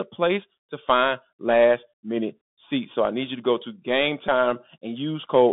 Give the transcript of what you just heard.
place to find last minute seats. So I need you to go to Game Time and use code